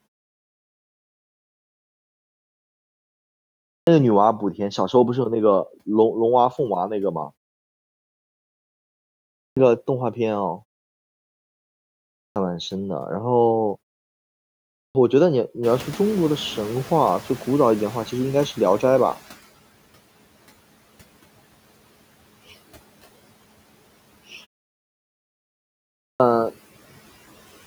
那个女娲补天，小时候不是有那个龙龙娃凤娃那个吗？你个动画片哦，象蛮深的。然后我觉得你你要说中国的神话，就古早一点的话，其实应该是《聊斋》吧，算